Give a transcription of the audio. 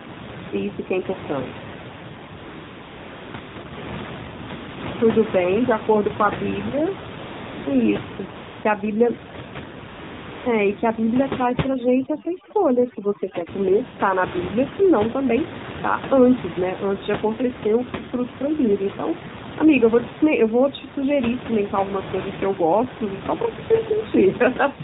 isso que é importante. Tudo bem, de acordo com a Bíblia, isso. Que a Bíblia, é, e que a Bíblia traz pra gente essa escolha. Se você quer comer, tá na Bíblia, se não, também tá antes, né? Antes de acontecer o, o fruto proibido. Então, amiga, eu vou te, exper- eu vou te sugerir experimentar algumas coisas que eu gosto, só pra você sentir,